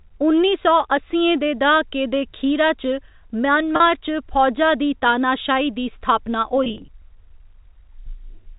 उन्नी सौ अस्सियें दे द्हाके दे खीरा च म्यांमार च फौजा दी तानाशाही दी स्थापना होई।